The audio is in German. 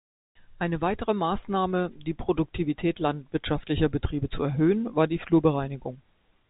Eine weitere Maßnahme, die Produktivität landwirtschaftlicher Betriebe zu erhöhen, war die Flurbereinigung.